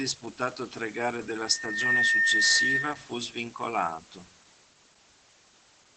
disputato tre gare della stagione successiva fu svincolato.